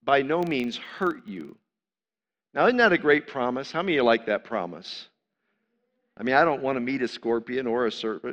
by no means hurt you. Now, isn't that a great promise? How many of you like that promise? I mean, I don't want to meet a scorpion or a serpent.